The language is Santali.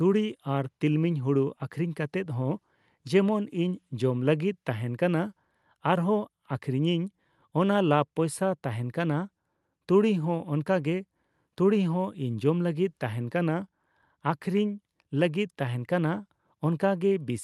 ᱛᱩᱲᱤ ᱟᱨ ᱛᱤᱞᱢᱤᱧ᱾ ᱦᱩᱲᱩ ᱟᱹᱠᱷᱨᱤᱧ ᱠᱟᱛᱮᱫ ᱦᱚᱸ ᱡᱮᱢᱚᱱ ᱤᱧ ᱡᱚᱢ ᱞᱟᱹᱜᱤᱫ ᱛᱟᱦᱮᱱ ᱠᱟᱱᱟ᱾ ᱟᱨᱦᱚᱸ ᱟᱹᱠᱷᱨᱤᱧᱤᱧ ᱚᱱᱟ ᱞᱟᱵ ᱯᱚᱭᱥᱟ ᱛᱟᱦᱮᱱ ᱠᱟᱱᱟ᱾ ᱛᱩᱲᱤ ᱦᱚᱸ ᱚᱱᱠᱟ ᱜᱮ᱾ ᱛᱩᱲᱤ ᱦᱚᱸ ᱤᱧ ᱡᱚᱢ ᱞᱟᱹᱜᱤᱫ ᱛᱟᱦᱮᱱ ᱠᱟᱱᱟ, ᱟᱹᱠᱷᱨᱤᱧ ᱞᱟᱹᱜᱤᱫ ᱛᱟᱦᱮᱱ ᱠᱟᱱᱟ᱾ ᱚᱱᱠᱟᱜᱮ ᱵᱤᱥᱤ